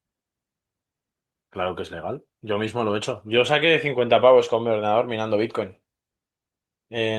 Claro que es legal. Yo mismo lo he hecho. Yo saqué 50 pavos con mi ordenador minando Bitcoin en